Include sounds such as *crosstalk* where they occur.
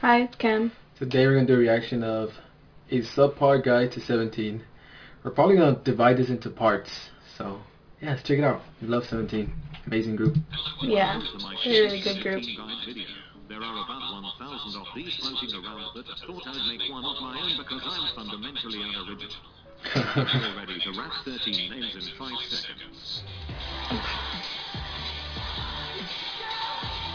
Hi, it's Cam. Today we're going to do a reaction of A Subpar Guide to 17. We're probably going to divide this into parts. So, yeah, let's check it out. We love 17. Amazing group. Yeah, they're a really good group. There are about 1,000 of these floating around, but I thought I'd make one of my own because I'm fundamentally an original. *laughs* Already to rap 13 names in 5 seconds.